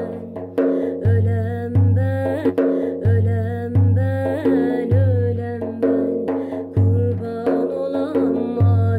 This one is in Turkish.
good.